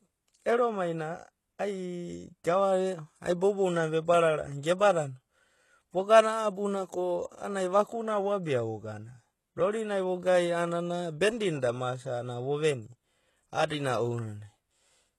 ero maina ai gava ve'o ai boubounana vebara ra'ana gebanai. Vogana a'a abuna ko a'anai vakuna voabia vogana. Rorinai vogai a'anana bendinda mas a'ana voveni. A'adina ounanai